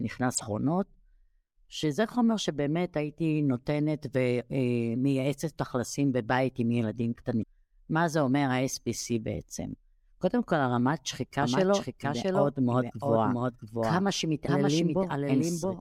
שנכנס האחרונות, שזה חומר שבאמת הייתי נותנת ומייעצת אה, לך לשים בבית עם ילדים קטנים. מה זה אומר ה-SPC בעצם? קודם כל, הרמת שחיקה שלו היא מאוד מאוד גבוהה. כמה שמתעללים בו, אין שריטות.